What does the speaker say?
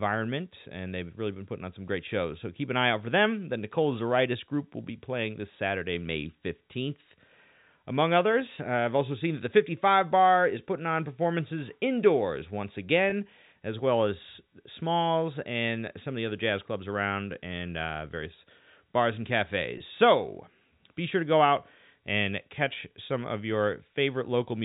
environment, and they've really been putting on some great shows. So keep an eye out for them. The Nicole Zuraitis group will be playing this Saturday, May 15th. Among others, uh, I've also seen that the 55 Bar is putting on performances indoors once again as well as Smalls and some of the other jazz clubs around and uh, various bars and cafes. So be sure to go out and catch some of your favorite local